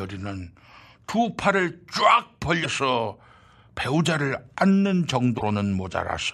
두 팔을 쫙 벌려서 배우자를 앉는 정도로는 모자라서